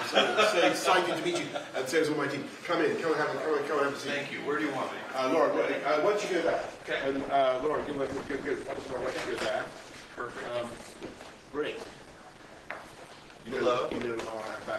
so, excited to meet you. And so is all my team. Come in. Come and have a, come and, come and have a seat. Thank you. Where do you want me? Uh, Lauren, what, uh, why don't you go there? Okay. And uh, Lauren, go, go, go, go. Why don't you go there? Perfect. Um,